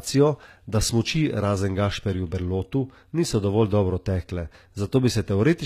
da smuči razen Gašperju Berlotu niso dovolj dobro tekle, zato bi se teoretično